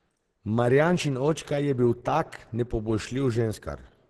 Marjančin očka je bil tak nepoboljšljiv ženskar.